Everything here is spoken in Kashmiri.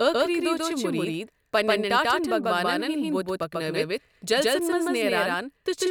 ٲخٕری دۄہ چھِ مُرید پننین ٹاٹھین بگوانَن ہٕنٛدۍ بُت پکنٲوِتھ جَلسن منٛز نٮ۪ران تہٕ